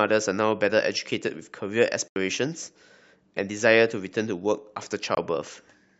mothers are now better educated with career aspirations and desire to return to work after childbirth